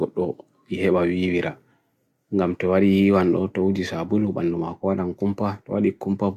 ihebawi iwira Ngam tuwari iwano uto uji Sabulu bannumakwa na kumpa Tuwari kumpa